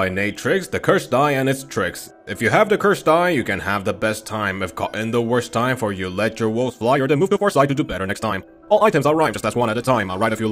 Natrix, the cursed eye and its tricks. If you have the cursed eye, you can have the best time. If caught in the worst time for you let your wolves fly, or then move to Farsight to do better next time. All items are rhymed, just ask one at a time. I'll write a few